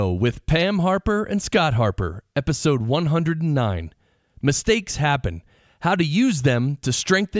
with Pam Harper and Scott Harper, episode 109. Mistakes happen. How to use them to strengthen